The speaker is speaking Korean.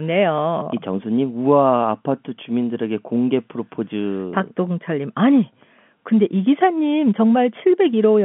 없네요. 이정수님 우와 아파트 주민들에게 공개 프로포즈. 박동철님 아니 근데 이 기사님 정말 701호